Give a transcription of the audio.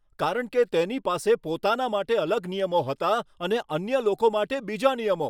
કારણ કે તેની પાસે પોતાના માટે અલગ નિયમો હતા અને અન્ય લોકો માટે બીજા નિયમો.